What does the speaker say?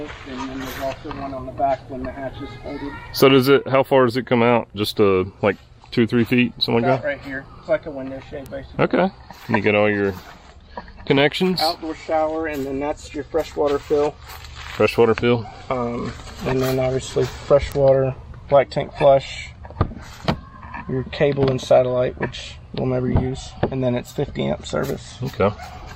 and then there's also one on the back when the hatch is folded so does it how far does it come out just uh like two, three feet, something like that? right here. It's like a window shade, basically. Okay. And you get all your connections. Outdoor shower, and then that's your freshwater fill. Freshwater fill. Um, and then obviously freshwater, black tank flush, your cable and satellite, which we'll never use. And then it's 50 amp service. Okay.